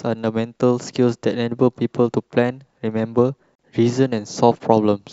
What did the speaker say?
are the mental skills that enable people to plan remember reason and solve problems